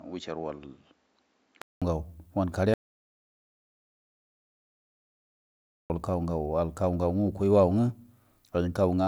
dai luucar karwu ngau wan karya wal kawu ngau nge dai wukoil aunge kawu